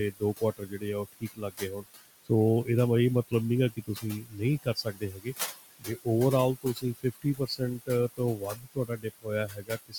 ਦੋ ਕੁਆਟਰ ਜਿਹੜੇ ਆ ਉਹ ਠੀਕ ਲੱਗੇ ਹੋਣ ਸੋ ਇਹਦਾ ਇਹ ਮਤਲਬ ਨਹੀਂਗਾ ਕਿ ਤੁਸੀਂ ਨਹੀਂ ਕਰ ਸਕਦੇ ਹੈਗੇ ਜੇ ਓਵਰਆਲ ਤੁਸੀਂ 50% ਤੋਂ ਤੋਂ ਵੱਧ ਤੁਹਾਡਾ ਡਿਪ ਹੋਇਆ ਹੈਗਾ ਕਿਸੇ